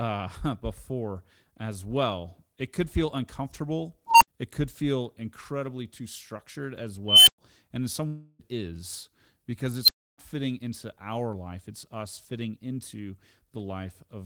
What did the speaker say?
uh, before as well. It could feel uncomfortable. It could feel incredibly too structured as well, and in some is because it's fitting into our life. It's us fitting into the life of